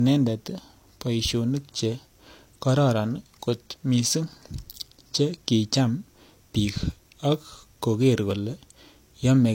inendet boisionik chekororon kot missing chekicham biik akoker kole yomeke